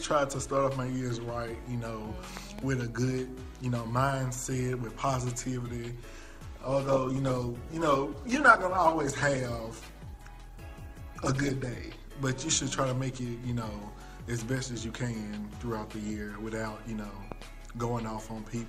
try to start off my years right, you know, mm-hmm. with a good, you know, mindset, with positivity. Although, you know, you know, you're not gonna always have a good day, but you should try to make it, you know, as best as you can throughout the year without, you know, going off on